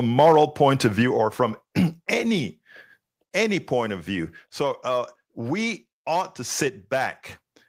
moral point of view, or from any any point of view. So uh, we ought to sit back